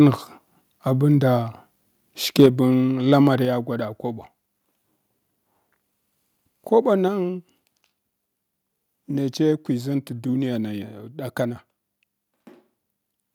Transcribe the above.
tingh abunda shikebn lamaniya gwada kwabo. Kwaba nana nale kwiʒin tan duniyana dakona